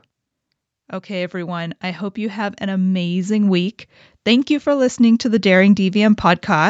Okay, everyone, I hope you have an amazing week. Thank you for listening to the Daring DVM podcast.